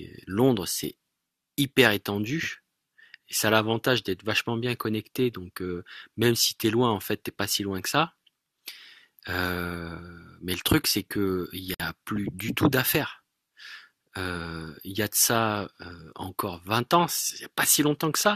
Londres, c'est hyper étendu et ça a l'avantage d'être vachement bien connecté donc heu, même si tu es loin, en fait, t'es pas si loin que ça. Heu, mais le truc, c'est que il y a plus du tout d'affaires. Heu, il y a de ça, heu, encore 20 ans, il y a pas si longtemps que ça,